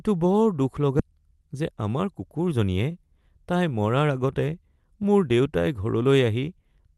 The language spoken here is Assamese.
এইটো বৰ দুখ লগা যে আমাৰ কুকুৰজনীয়ে তাই মৰাৰ আগতে মোৰ দেউতাই ঘৰলৈ আহি